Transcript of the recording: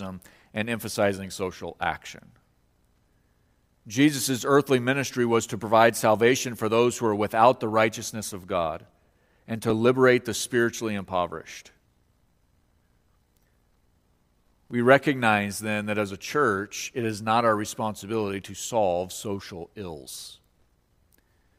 and emphasizing social action. Jesus' earthly ministry was to provide salvation for those who are without the righteousness of God and to liberate the spiritually impoverished. We recognize then that as a church, it is not our responsibility to solve social ills.